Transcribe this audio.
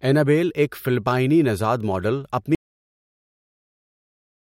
اینا بیل، ایک فلپائنی نژاد ماڈل اپنی